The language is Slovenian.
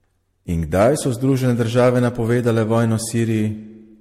In kdaj so Združene države napovedale vojno Siriji?